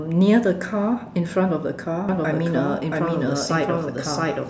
near the car in front of the car I mean uh in front of the side of the car